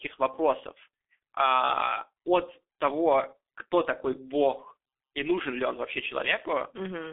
вопросов. А, от того, кто такой бог и нужен ли он вообще человеку, mm-hmm.